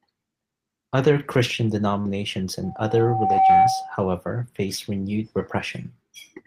Other Christian denominations and other religions, however, faced renewed repression.